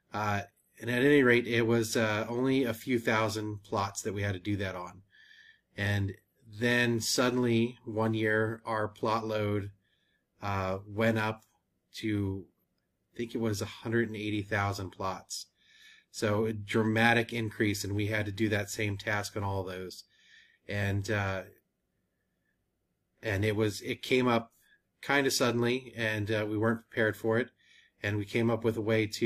Uh, and at any rate, it was uh, only a few thousand plots that we had to do that on. And then suddenly, one year, our plot load uh, went up to, I think it was 180,000 plots. So a dramatic increase, and we had to do that same task on all those. And uh, and it was it came up kind of suddenly, and uh, we weren't prepared for it. And we came up with a way